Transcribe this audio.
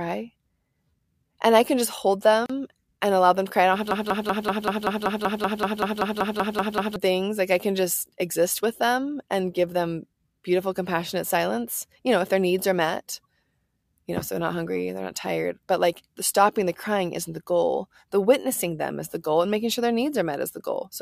cry and i can just hold them and allow them to cry i don't have to things like i can just exist with them and give them beautiful compassionate silence you know if their needs are met you know, so they're not hungry, they're not tired. But like the stopping the crying isn't the goal. The witnessing them is the goal and making sure their needs are met is the goal. So